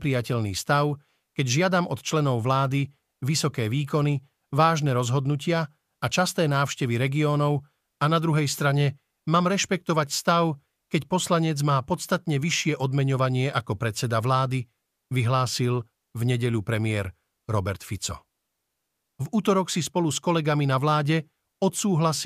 nepriateľný stav, keď žiadam od členov vlády vysoké výkony, vážne rozhodnutia a časté návštevy regiónov a na druhej strane mám rešpektovať stav, keď poslanec má podstatne vyššie odmeňovanie ako predseda vlády, vyhlásil v nedeľu premiér Robert Fico. V útorok si spolu s kolegami na vláde odsúhlasil